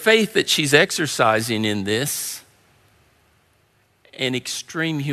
faith that she's exercising in this and extreme